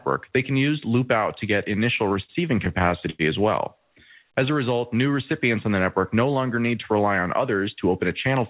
network, they can use Loopout to get initial receiving capacity as well. As a result, new recipients on the network no longer need to rely on others to open a channel